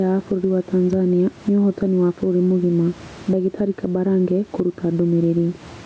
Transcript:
aya a bũrũri wa Tanzania, nĩ ũhotani wa bũrũri mũgima,"Dagĩtarĩ Kambarage kũruta ndũmĩrĩri